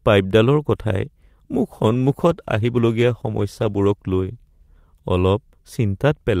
পাইপডালৰ কথাই মোক সন্মুখত আহিবলগীয়া সমস্যাবোৰকলৈ অলপ চিন্তাত